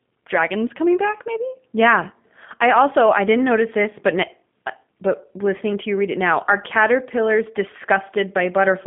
dragons coming back maybe. Yeah. I also I didn't notice this, but ne- uh, but listening to you read it now, are caterpillars disgusted by butterflies?